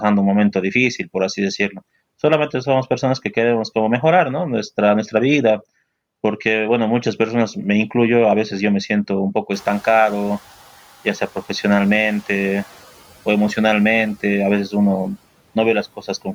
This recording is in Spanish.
pasando un momento difícil, por así decirlo. Solamente somos personas que queremos como mejorar, ¿no? Nuestra, nuestra vida. Porque, bueno, muchas personas, me incluyo, a veces yo me siento un poco estancado, ya sea profesionalmente o emocionalmente. A veces uno no ve las cosas con